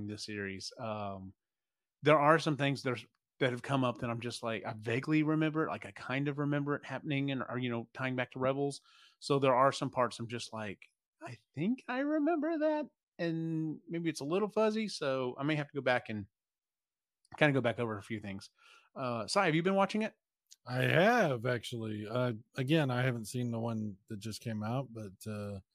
this series. Um, there are some things that that have come up that I'm just like I vaguely remember it, like I kind of remember it happening, and are you know tying back to Rebels. So there are some parts I'm just like I think I remember that, and maybe it's a little fuzzy. So I may have to go back and kind of go back over a few things. Uh, Cy, have you been watching it? I have actually. Uh, again, I haven't seen the one that just came out, but uh,